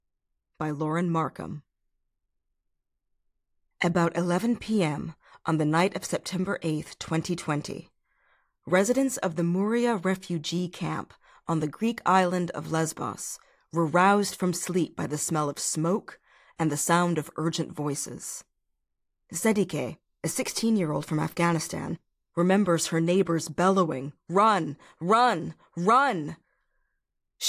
By Lauren Markham. About 11 p.m. on the night of September 8, 2020, residents of the Moria refugee camp on the Greek island of Lesbos were roused from sleep by the smell of smoke and the sound of urgent voices. Zedike, a 16 year old from Afghanistan, remembers her neighbors bellowing, Run, run, run! She